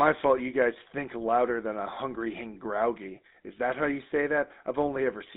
my fault you guys think louder than a hungry hingraugi. Is that how you say that? I've only ever seen